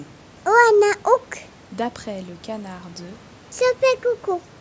D'après le canard de. Coucou.